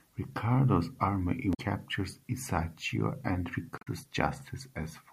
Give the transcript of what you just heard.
Riccardo's army captures Isacio, and Riccardo justice as